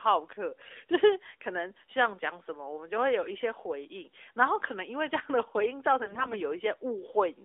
好客，就是可能长讲什么，我们就会有一些回应，然后可能因为这样的回应造成他们有一些误会，你